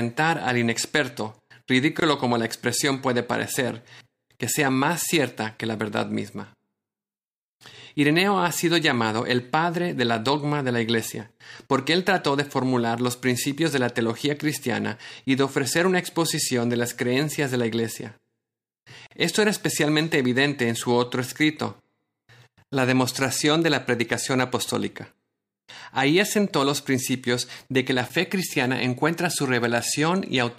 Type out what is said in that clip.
aparentar al inexperto, ridículo como la expresión puede parecer, que sea más cierta que la verdad misma. Ireneo ha sido llamado el padre de la dogma de la Iglesia, porque él trató de formular los principios de la teología cristiana y de ofrecer una exposición de las creencias de la Iglesia. Esto era especialmente evidente en su otro escrito, la demostración de la predicación apostólica. Ahí asentó los principios de que la fe cristiana encuentra su revelación y